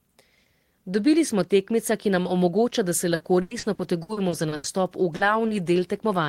Dobili smo tekmeca, ki nam omogoča, da se lahko resno potegujemo za nastop v glavni del tekmovanja.